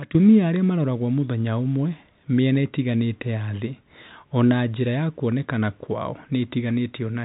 atumia aria maroragwo mũthenya ũmwe mĩena itiganĩte ya thĩ, ona njĩra ya kũonekana kwao ni itiganĩte onayo